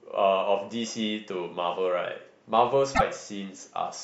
uh of DC to Marvel right Marvel fight scenes are